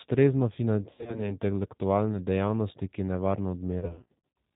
ustrezno financiranje intelektualne dejavnosti, ki nevarno odmira.